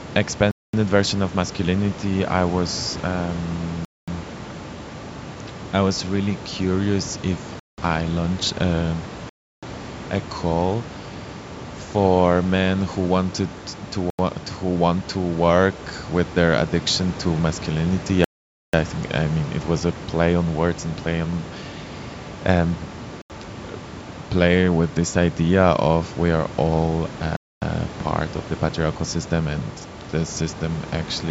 expanded version of masculinity. I was. Um, I was really curious if I launched a, um, a call for men who wanted to who want to work with their addiction to masculinity. I think I mean it was a play on words and play on um, play with this idea of we are all uh, part of the patriarchal system and the system actually